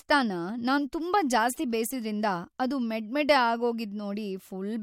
ಪಾಸ್ಟಾನ ನಾನ್ ತುಂಬಾ ಜಾಸ್ತಿ ಬೇಯ್ಸಿದ್ರಿಂದ ಅದು ಮೆಡ್ಮೆಡ್ಡೆ ಆಗೋಗಿದ್ ನೋಡಿ ಫುಲ್‌